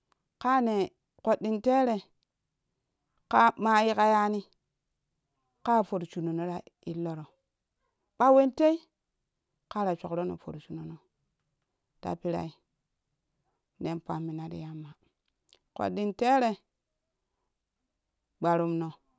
kanei koɗin tere ka ma yuka yani ka for shunono ta illoro ɓa wentei ƙara shkro no forushunon ta pirai ner pamminati yamma ƙoɗɗin tere gbarumno